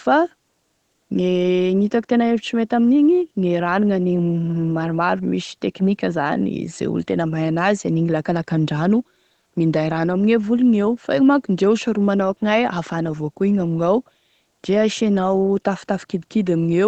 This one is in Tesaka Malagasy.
fa gne e hitako tena hevitry mety amin'igny gne rano e hanigny maromaro, misy technique zany ze olo tena mahay an'azy anigny lakalakandrano minday rano amegne voly gneo fa igny manko ndre ho saromanao akognaia hafana avao koa igny amignao, ndre asianao tafotafo kidikidy amigneo,